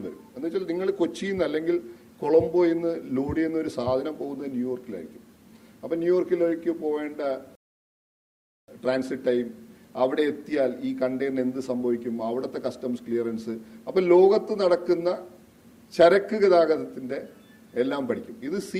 വരും എന്ന് വെച്ചാൽ നിങ്ങൾ കൊച്ചിയിൽ നിന്ന് അല്ലെങ്കിൽ കൊളംബോയിൽ നിന്ന് ലോഡ് ചെയ്യുന്ന ഒരു സാധനം പോകുന്നത് ന്യൂയോർക്കിലായിരിക്കും അപ്പം ന്യൂയോർക്കിലേക്ക് പോകേണ്ട ട്രാൻസിറ്റ് ടൈം അവിടെ എത്തിയാൽ ഈ കണ്ടെയ്നർ എന്ത് സംഭവിക്കും അവിടുത്തെ കസ്റ്റംസ് ക്ലിയറൻസ് അപ്പോൾ ലോകത്ത് നടക്കുന്ന ചരക്ക് ഗതാഗതത്തിൻ്റെ എല്ലാം പഠിക്കും ഇത് സി